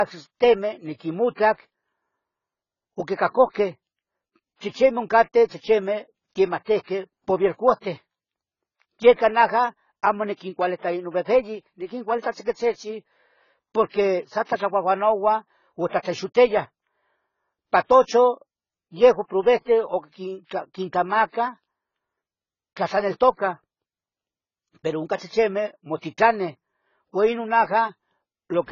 chcichimeh, niquimutlac, oquicahcohqueh Chichimeh uncateh chichimeh quimahticqueh puvielcoutih yica. najah, amo niquincualita inun vehveyin, niquincualita. tziquitzitzin porque, san tlauahuanouah u tlatlaixuhteyah. pahtocho ye o provehte oc quintla- quintlamaca. tlahtlaneltocah, peru unca chichimeh, motitlaneh, uon inun. najah lo